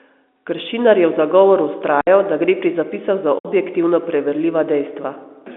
Kršinar je v zagovoru vztrajal, da gre pri zapisih za objektivno preverljiva dejstva.